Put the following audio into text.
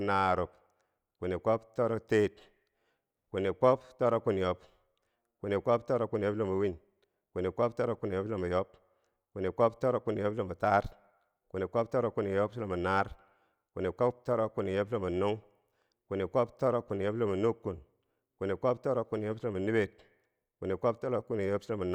toronarub, kwini kwob toro teer, kwini kwob torok kwini yob, kwini kwob toro kwini chulombo wiin, kwini kwob toro kwini yob chulombo yob, kwini kwob toro kwiniyob chulombo taar, kwini kwob toro kwiniyob chulombo naar, kwini kwob toro kwiniyob chulombo nung, kwini kwob toro kwiniyob chulombo nukkuun, kwini kwob toro kwiniyob chulombo niber, kwini kwob toro kwiniyob chulombo